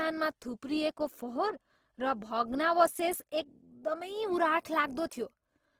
थुप्रिएको फोहोर र भग्नावशेष एकदमै उराठ लाग्दो थियो,